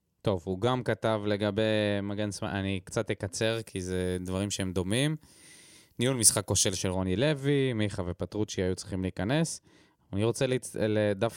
טוב, הוא גם כתב לגבי מגן שמאלי, אני קצת אקצר, כי זה דברים שהם דומים. ניהול משחק כושל של רוני לוי, מיכה ופטרוצ'י היו צריכים להיכנס. אני רוצה לת... דווקא